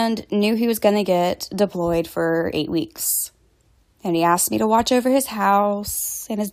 knew he was going to get deployed for eight weeks. And he asked me to watch over his house and his